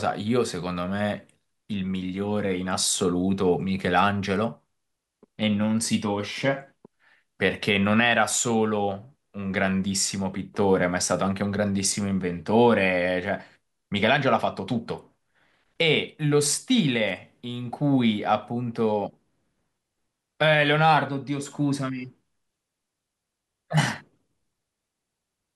Io, secondo me, il migliore in assoluto Michelangelo e non si tosce perché non era solo un grandissimo pittore, ma è stato anche un grandissimo inventore. Cioè, Michelangelo ha fatto tutto. E lo stile in cui appunto eh, Leonardo, Dio scusami,